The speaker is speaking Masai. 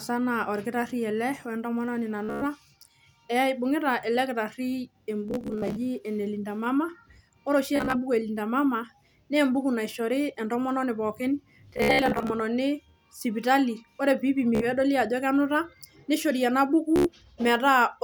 aasa naa orkitari ele wentomononi nanuta ibungita elekitari embuku naji enelinda mama . Ore poshi enabuku elinda mama embuku nishori tenelo entomoni tenelo sipitali , ore pedoli ajo kenuta nishori enabuku , metaa